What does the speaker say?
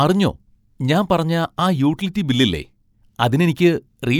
അറിഞ്ഞോ, ഞാൻ പറഞ്ഞ ആ യൂട്ടിലിറ്റി ബിൽ ഇല്ലേ, അതിനെനിക്ക്